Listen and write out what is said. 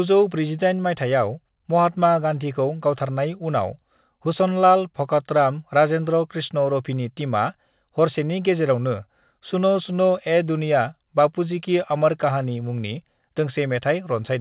1948 माइथायाव महात्मा गांधीखौ गावथारनाय उनाव हुसनलाल भगतराम-राजेंद्र कृष्ण-रफीनि टीमआ हरसेनि गेजेरावनो "सुनो सुनो ए दुनिया, बापूजी की अमर कहानी" मुंनि दोंसे मेथाइ